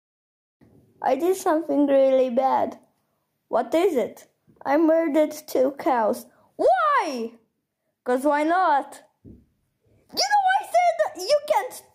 I did something really bad. What is it? I murdered two cows. Why? Because why not? You know, I said you can't